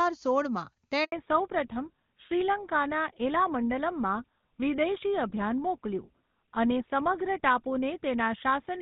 સોળમાં, તેણે સૌપ્રથમ શ્રીલંકાના એલામંડલમમાં વિદેશી અભિયાન મોકલ્યું અને સમગ્ર ટાપુને તેના શાસન